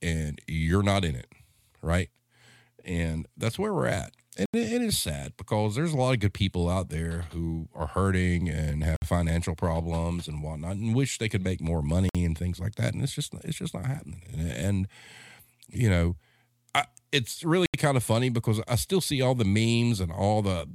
and you're not in it. Right. And that's where we're at and it, it is sad because there's a lot of good people out there who are hurting and have financial problems and whatnot and wish they could make more money and things like that and it's just it's just not happening and, and you know I, it's really kind of funny because I still see all the memes and all the